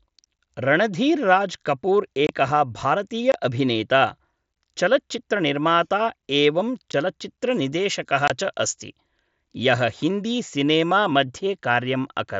रणधीर् राज् कपूर् एकः भारतीय अभिनेता, चलच्चित्रनिर्माता एवं चलच्चित्रनिर्देशकः च अस्ति, यः हिन्दी सिनेमा मध्ये कार्यम्